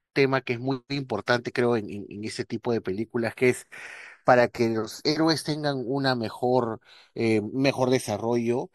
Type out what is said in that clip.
tema que es muy importante, creo, en, en, en ese tipo de películas, que es para que los héroes tengan una mejor, eh, mejor desarrollo,